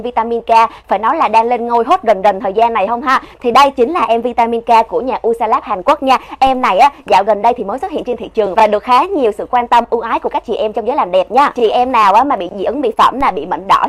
vitamin K phải nói là đang lên ngôi hot rần rần thời gian này không ha? Thì đây chính là em vitamin K của nhà Usalab Hàn Quốc nha. Em này á dạo gần đây thì mới xuất hiện trên thị trường và được khá nhiều sự quan tâm ưu ái của các chị em trong giới làm đẹp nha. Chị em nào á mà bị dị ứng mỹ phẩm là bị mẩn đỏ